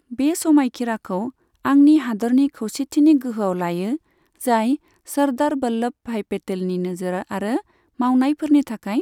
बे समायखिराखौ आंनि हादोरनि खौसेथिनि गोहोआव लायो, जाय सर्दार बल्लभ भाई पेटेलनि नोजोर आरो मावनायफोरनि थाखाय